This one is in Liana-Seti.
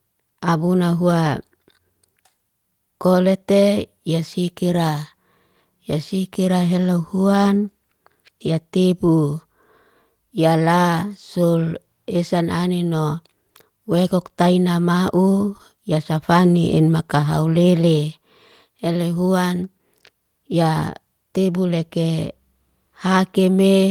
abuna huwa kolete yaa sikiraa. Yaa siikiraa helu huwan. Yaa tebu. Yaa laa sul esan ane noo. Wekok tayna maa'u yaa safani in makahaulele. Hele huwan. Yaa tebuleke hakeme.